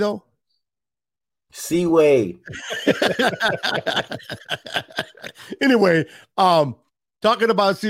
though? Seaway. anyway, um, talking about